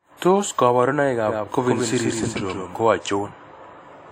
Tos kabarunoik ab Coffin Siris syndrome ko achon?